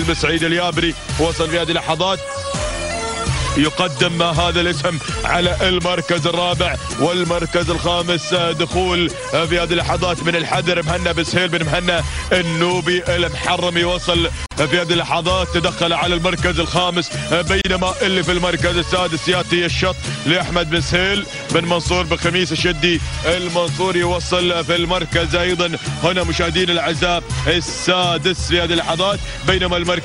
بن سعيد اليابري وصل في هذه اللحظات يقدم هذا الاسم على المركز الرابع والمركز الخامس دخول في هذه اللحظات من الحذر مهنا بسهيل بن مهنا النوبي المحرم يوصل في هذه اللحظات تدخل على المركز الخامس بينما اللي في المركز السادس ياتي الشط لاحمد بن سهيل بن منصور بخميس الشدي المنصور يوصل في المركز ايضا هنا مشاهدينا الاعزاء السادس في هذه اللحظات بينما المركز